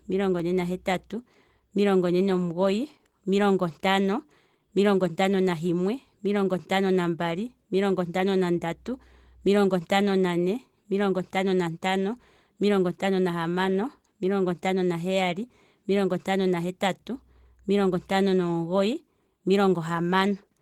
omilongo ne nahetatu, omilongo ne nomugoyi, omilongo ntano, omilongo ntano nahimwe, omilongo ntano nambali, omilongo ntano nandatu, omilongo ntano nane, omilongo ntano nantano, omilongo ntano nahamano, omilongo ntano naheyali, omilongo ntano nahetatu, omilongo ntano nomugoyi, omilongo hamano,